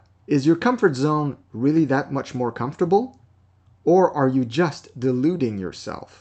is your comfort zone really that much more comfortable? or are you just deluding yourself?